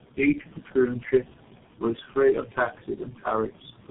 Each patroonship was free of taxes and tariffs for